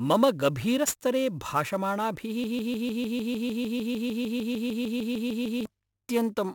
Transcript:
मम गभीरस्तरे भाषमाणाभिः अत्यन्तं